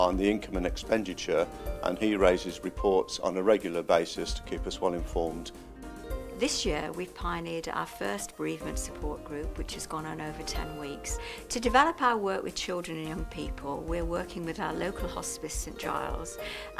on the income and expenditure and he raises reports on a regular basis to keep us well informed this year we've pioneered our first bereavement support group which has gone on over 10 weeks. To develop our work with children and young people we're working with our local hospice St Giles